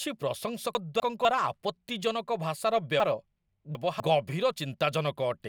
ପ୍ରଶଂସକଙ୍କ ଦ୍ୱାରା ଆପତ୍ତିଜନକ ଭାଷାର ବ୍ୟବହାର ଗଭୀର ଚିନ୍ତାଜନକ ଅଟେ।